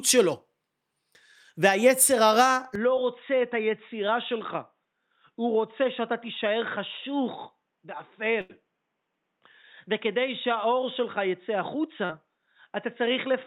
שלו. והיצר הרע לא רוצה את היצירה שלך. הוא רוצה שאתה תישאר חשוך ואפל. וכדי שהאור שלך יצא החוצה, אתה צריך לפלס